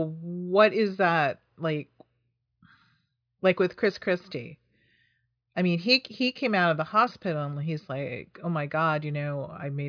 what is that like? like with Chris Christie. I mean, he he came out of the hospital and he's like, "Oh my god, you know, I made